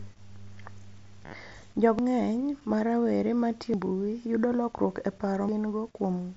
Jogo mang�eny ma rowere ma tiyo mbui yudo lokruok e paro gin-go kuomgi